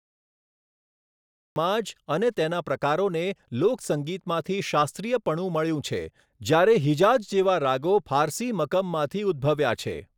ખમાજ અને તેના પ્રકારોને લોક સંગીતમાંથી શાસ્ત્રીયપણું મળ્યું છે, જ્યારે હિજાઝ જેવા રાગો ફારસી મકમમાંથી ઉદ્ભવ્યા છે.